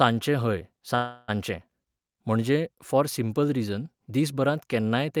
सांजचें हय, सांजचें. म्हणजें, फॉर सिम्पल रिजन, दीस भरांत केन्नाय तें